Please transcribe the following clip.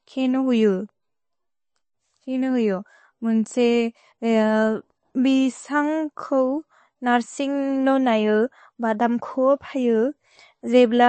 किनु हुयु। किनु हुयु। मुन्से बिसन्ग् को नर्सिन्ग् नोनयो बदम्को फयु। त्सेब्ल